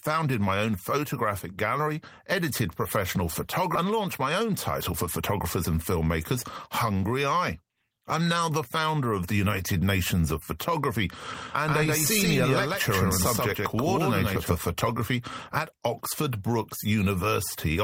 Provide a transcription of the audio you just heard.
founded my own photographic gallery, edited Professional Photographer and launched my own title for photographers and filmmakers, Hungry Eye. I'm now the founder of the United Nations of Photography and a senior lecturer and subject coordinator for photography at Oxford Brookes University,